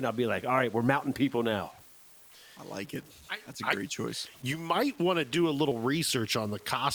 I'll be like, all right, we're mountain people now. I like it. That's a great I, choice. You might want to do a little research on the cost